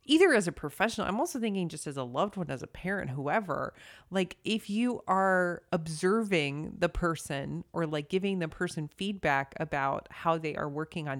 either as a professional, I'm also thinking just as a loved one, as a parent, whoever, like if you are observing the person or like giving the person feedback about how they are working on